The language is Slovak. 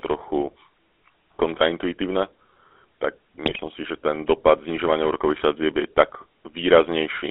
trochu kontraintuitívne, tak myslím si, že ten dopad znižovania úrokových sadzieb je tak výraznejší